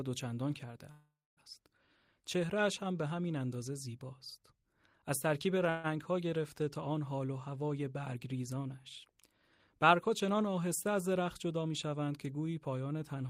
دوچندان کرده است. چهرهش هم به همین اندازه زیباست. از ترکیب رنگ ها گرفته تا آن حال و هوای برگ ریزانش. برگها چنان آهسته از درخت جدا می شوند که گویی پایان تنهایی